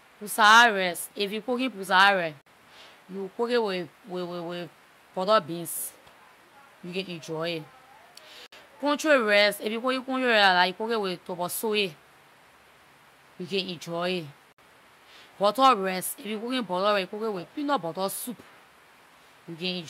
Pussawor rice, if you cooking pussawor rice, you cook it with butter beans, you can enjoy it. Country rice! If you cooking country rice like that, you cook with tuborsoye, you can enjoy it. Butter rice, if you cooking butter rice, you cook with peanut butter soup, you can